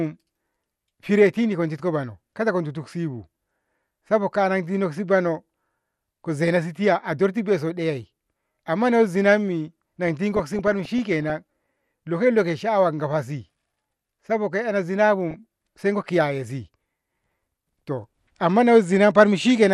bu fireshi kada diktu sibu saboka'a dinoksi bono ko zenosi tiya a dirtoso be'i ɗayay amma yo wam zinammi nako dinoksi bono shikenan duk lokacinda ko sha'wasi ko gafsasi saboka yo zinabu saiko kiyayasi to amma nayo zina barmi shikenan